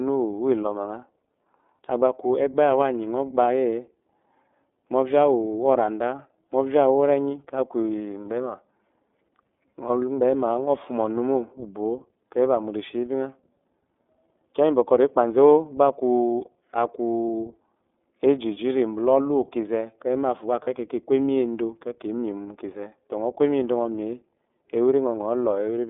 embic ubᴏse, aba ku egba lyi awanyi, ngɔ bga yie mu ovya wu orada, ovya uwu uworêngu ba ku lybema la gbeyima ngɔ fumo ɔnu mo ubwo, ékéyiba rishi bingagha. kiya iggi bwɔkwɔ ri kpanzu ewo gba aku, aku ejijiri mbula ɔlu uwu kenze, gba mafo lki ku emiyi edó ki